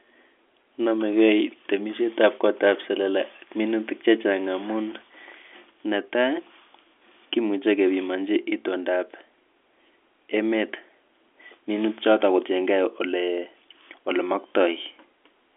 sikonomegei temisietab kotab selele ak minutik chechang'?